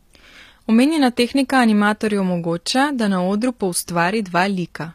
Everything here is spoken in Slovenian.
Omenjena tehnika animatorju omogoča, da na odru poustvari dva lika.